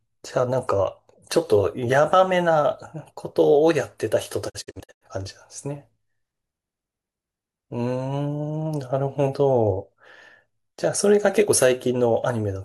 じゃあなんか、ちょっとヤバめなことをやってた人たちみたいな感じなんですね。うーん、なるほど。じゃあそれが結構最近のアニメだ